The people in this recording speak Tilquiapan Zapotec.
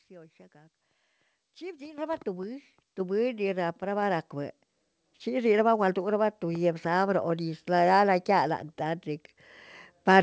susuoyishakaꞌk,̱chibdi rabatowuoꞌ tubwoꞌ drapdararakweꞌ, chiri dbawaldoꞌo tbaratoye zabroꞌoli tlalaꞌ tlayelaꞌa taꞌatrekꞌ